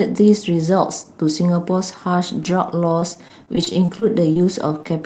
these results to Singapore's harsh drug laws which include the use of